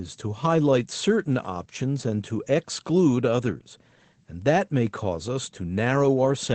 is to highlight certain options and to exclude others. And that may cause us to narrow our